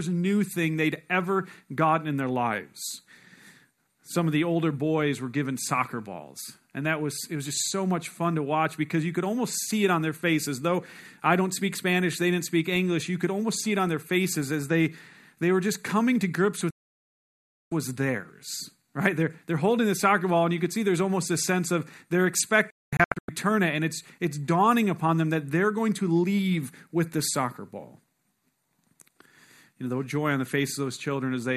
new thing they'd ever gotten in their lives some of the older boys were given soccer balls and that was it was just so much fun to watch because you could almost see it on their faces though i don't speak spanish they didn't speak english you could almost see it on their faces as they they were just coming to grips with was theirs right they're they're holding the soccer ball and you could see there's almost a sense of they're expecting to have to return it and it's it's dawning upon them that they're going to leave with the soccer ball you know the joy on the faces of those children as